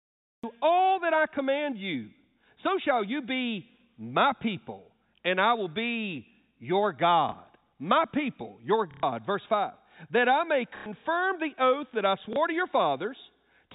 do all that I command you. So shall you be my people and I will be your God. My people, your God. Verse 5 that I may confirm the oath that I swore to your fathers